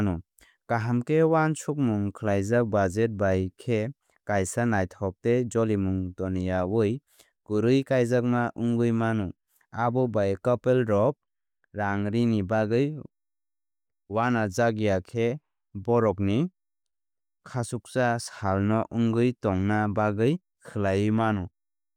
mano. Kaham khe wansukmung khlaijak budget bai khe kaisa naithok tei jolimung toniya oui kwrwi kaijakma wngwi mano. Abo bai couple rok rangrini bagwi uanajakya khe bohrokni khachuksa salno wngwi tongna bagwi khlaiwi mano.